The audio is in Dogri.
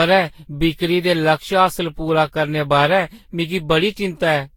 बʼरै बिक्करी दे लक्ष हासल पूरा करने बारै मिगी बड़ी चिंत्ता ऐ।